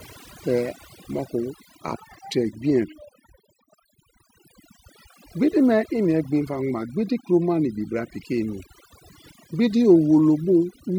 te moku a pu te gbinye. Gbidi me i mie gbin fama kuma gbidi kroma braa piki ani, gbidi owolo bio̱